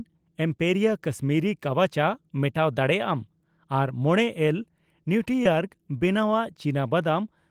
ᱮᱢᱯᱮᱨᱤᱭᱟ ᱠᱟᱥᱢᱤᱨᱤ ᱠᱟᱣᱟ ᱪᱟ ᱢᱮᱴᱟᱣ ᱫᱟᱲᱮᱭᱟᱜ ᱟᱢ ᱟᱨ ᱢᱚᱲᱮ ᱮᱞ ᱱᱤᱣᱴᱨᱤᱚᱨᱜ ᱵᱮᱱᱟᱣᱟᱜ ᱪᱤᱱᱟᱵᱟᱫᱟᱢ